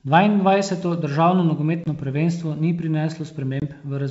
Dvaindvajseto državno nogometno prvenstvo ni prineslo sprememb v